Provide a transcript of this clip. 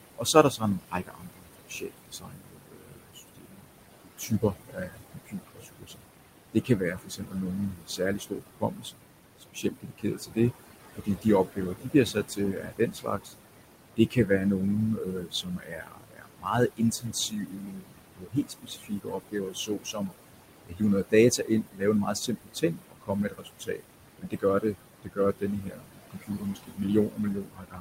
Og så er der så en række andre specielt designede øh, systemer typer af computerressourcer. Det kan være for eksempel nogen med særlig stor hukommelse, specielt dedikeret til det, fordi de opgaver, de bliver sat til, er den slags. Det kan være nogen, øh, som er, er meget intensive på helt specifikke opgaver, såsom at hive noget data ind, lave en meget simpel ting og komme med et resultat. Men det gør det, det gør denne her computer måske millioner og millioner af gange.